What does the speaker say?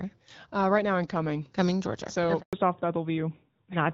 uh, right now in cumming cumming georgia so Perfect. just off bethelview not too